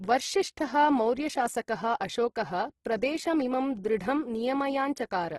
वर्षिष्ठः मौर्यशासकः अशोकः प्रदेशमिमं दृढं नियमयाञ्चकार।